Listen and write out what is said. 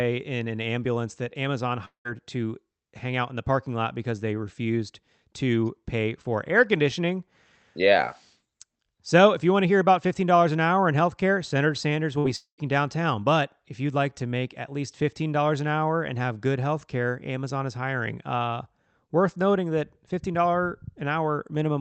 in an ambulance that Amazon hired to hang out in the parking lot because they refused to pay for air conditioning. Yeah. So, if you want to hear about $15 an hour in healthcare, Senator Sanders will be speaking downtown. But if you'd like to make at least $15 an hour and have good healthcare, Amazon is hiring. Uh, worth noting that $15 an hour minimum